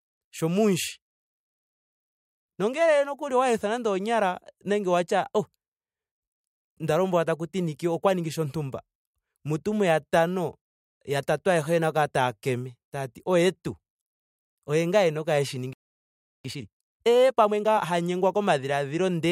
Sho mu mushi. nongele nokuli owa yelutha nando onyala nenge wati ashike oo! Nda lombwelwa taku ti niki okwa ningi shontumba. mutu muyatano. yatatu ayehe oyena oku kala taya keme taati oye tuu? Oye ngaa ena oku kala eshi ningi shili? Eee pamwe ngaa a nyengwa komadhiladhilo